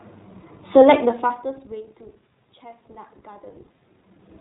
select the fastest way to Chestnut Gardens